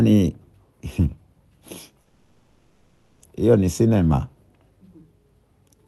yani hiyo ni sinema